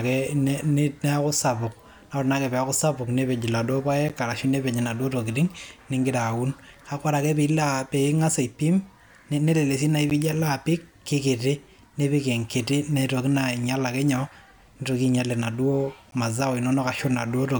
neeku sapik. Ore akee pee eaku sapuk nepej iladuo paek nepej inaduo tokitin ningira aun. Kake ore ake piilo piingas aipim lelelek naaji paa ore piilo apik, kikiti nipik enkiti neitoki naa ainyal ake nyoo nitoki ainyal inaduo mazao ashu naduoo